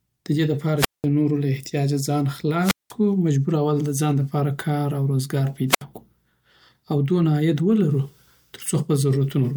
ددی دپاره دنورو له احتیاجه ځان خلاص کړو مجبور اول دځان دپاره کار او روزګار پیدا کړو او دونه عاید ولرو تروڅو خپل ضرورتونه